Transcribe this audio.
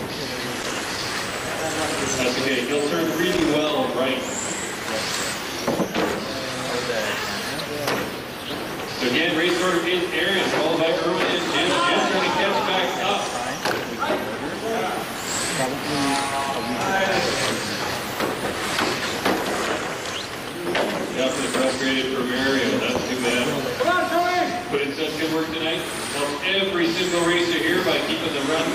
That's okay. He'll turn really well right. Again, race for is Aaron, followed by Irwin and Jim. Jim's going to catch back up. Definitely frustrated for Mario. That's too bad. Come on, come in. But it's such good work tonight. Helped every single racer here by keeping the runs